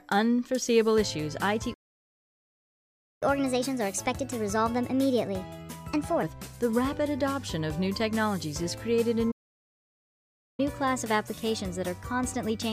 unforeseeable issues, IT organizations are expected to resolve them immediately, and fourth, the rapid adoption of new technologies has created a new class of applications that are constantly